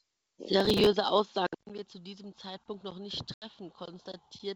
Seriöse Aussagen können wir zu diesem Zeitpunkt noch nicht treffen, konstatierte